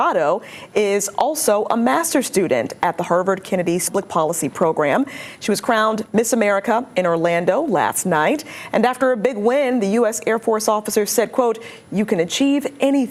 Colorado, is also a master's student at the Harvard Kennedy Public Policy Program. She was crowned Miss America in Orlando last night, and after a big win, the U.S. Air Force officer said, quote, you can achieve